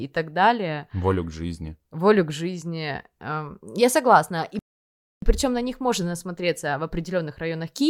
и так далее. Волю к жизни. Волю к жизни. Эм, я согласна. И причем на них можно насмотреться в определенных районах